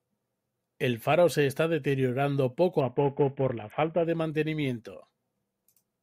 El faro se está deteriorando poco a poco por la falta de mantenimiento.